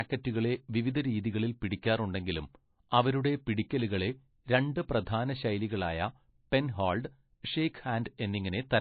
റാക്കറ്റുകളെ വിവിധ രീതികളിൽ പിടിക്കാറുണ്ടെങ്കിലും അവരുടെ പിടിക്കലുകളെ രണ്ട് പ്രധാന ശൈലികളായ പെൻഹോൾഡ്, ഷേക്ക്ഹാൻഡ് എന്നിങ്ങനെ